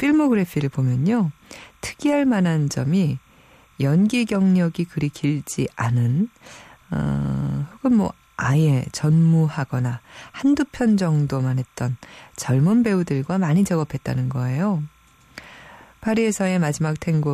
필모그래피를 보면요. 특이할 만한 점이 연기 경력이 그리 길지 않은 어, 혹은 뭐 아예 전무하거나 한두 편 정도만 했던 젊은 배우들과 많이 작업했다는 거예요. 파리에서의 마지막